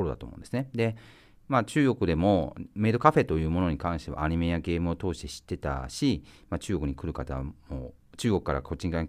だと思うんですね。で、まあ、中国でもメイドカフェというものに関してはアニメやゲームを通して知ってたし、まあ、中国に来る方も中国からこっち側に